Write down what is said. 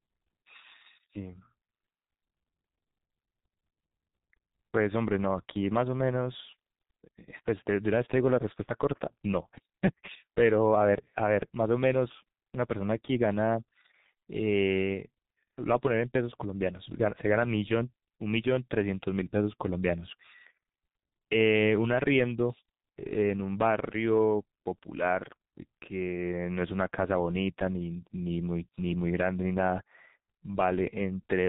Sí. Pues hombre, no, aquí más o menos, eh, pues te, de una vez te digo la respuesta corta, no. Pero a ver, a ver, más o menos una persona aquí gana. eh, lo voy a poner en pesos colombianos. gana- se gana millón, un millón trescientos mil pesos colombianos. Eh, un arriendo en un barrio popular eh, que no es una casa bonita ni, ni muy, ni muy grande ni nada, vale entre